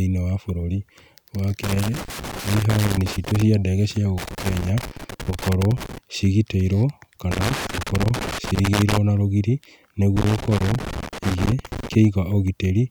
thĩiniĩ wa bũrũri. Wa kerĩ, nĩ iharo-inĩ citu cia ndege cia gũkũ Kenya, gũkorwo cigitĩirwo kana gũkorwo, cirigĩirwo na rũgiri, nĩguo gũkorwo igĩkĩiga ũgitĩrĩ